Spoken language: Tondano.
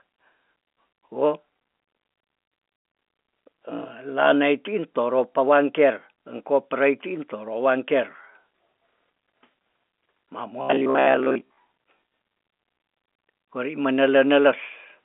woh lanai tin toro pawangker engko prei tin toro wangker mamuali waya loit ori menele- neles.